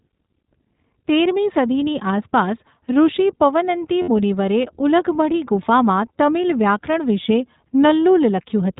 તેરમી સદીની આસપાસ, ઋષિ પવનંતી મુનિવરે ઉલગમઢી ગુફામાં તમિલ વ્યાકરણ વિશે નન્નુલ લખ્યું